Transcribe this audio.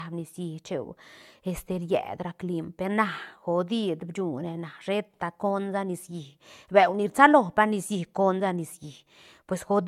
nicií cheu este ried ra clim per na go did bshune na sheta conda nicií beuni nsa lopa nicií con da nicií pues